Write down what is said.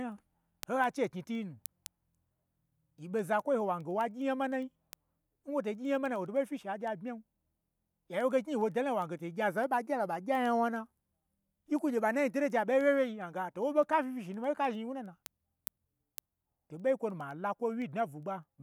nya, n ha che n knyi twui nu, yi ɓon zakwoi ho, wange ma gyi nya manai, nwo to gyi nya manain, woto ɓo fyi shi a gye a bmyan, ya nyawoge knyi-i zhni wo dalo nu, wange to gye aza n ɓa gnya laɓa ɓa gyanya wnana, yi kwu gye ɓa nai n denaya, n wye wyei, yan ge to awo, n ho ɓo ka fyifyi shi nu ma, n ho ka zhni zhni n wu nana, to ɓei kwo nu ma la kwo nwyei dna n bwugba,